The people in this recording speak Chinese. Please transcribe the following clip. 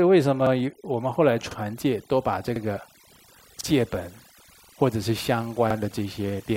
为什么我们后来传戒都把这个戒本或者是相关的这些典